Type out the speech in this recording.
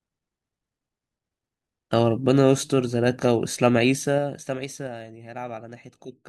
أو ربنا يستر زلاكا وإسلام عيسى إسلام عيسى يعني هيلعب على ناحية كوكا